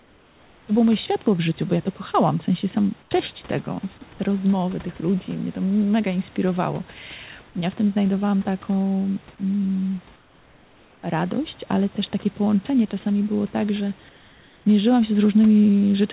to było moje światło w życiu, bo ja to kochałam, w sensie sam treść tego, te rozmowy tych ludzi, mnie to mega inspirowało. Ja w tym znajdowałam taką mm, radość, ale też takie połączenie. Czasami było tak, że mierzyłam się z różnymi rzeczami